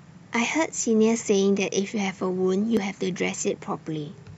I heard seniors saying that if you have A wound you have to dress IT properly